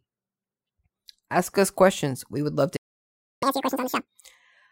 Ask us questions. We would love to answer your questions on the show.